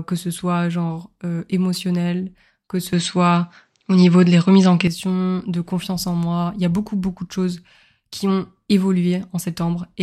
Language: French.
ce soit genre émotionnel, que ce soit au niveau de les remises en question, de confiance en moi. Il y a beaucoup beaucoup de choses qui ont évolué en septembre et